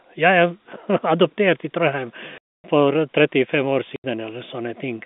Jeg er adoptert i Trondheim for trettifem år siden, eller sånne ting.